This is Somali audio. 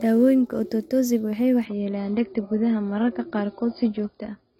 Daawooyinka Ototoxic waxay waxyeeleeyaan dhegta gudaha, mararka qaarkood si joogto ah.